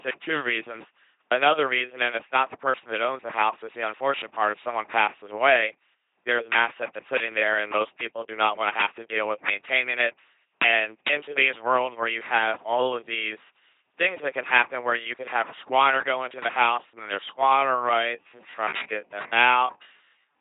said two reasons. Another reason, and it's not the person that owns the house, is the unfortunate part if someone passes away there's an asset that's sitting there, and most people do not want to have to deal with maintaining it. And in today's world where you have all of these things that can happen where you could have a squatter go into the house and then there's squatter rights and trying to get them out.